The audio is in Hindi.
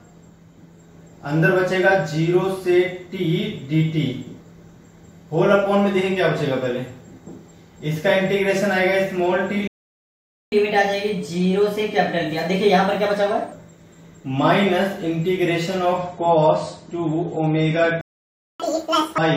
अंदर बचेगा जीरो से T D T whole upon में देखें क्या बचेगा पहले इसका इंटीग्रेशन आएगा स्मॉल टी लिमिट आ जाएगी जीरो से कैपिटल टी अब देखिए यहां पर क्या बचा हुआ है minus integration of cos two omega T plus five